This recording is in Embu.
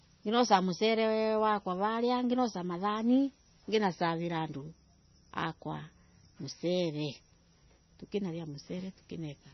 Nginosa mucele wakwa varia nginosa mathani ngina savira andu akwa mucele tunalia mucele tugekara